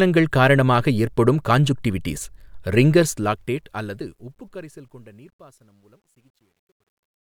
காரணமாக ஏற்படும் conjunctivitis, Ringer's lactate அல்லது உப்பு கரைசல் கொண்ட நீர்ப்பாசனம் மூலம் சிகிச்சையளிக்கப்படுகிறது.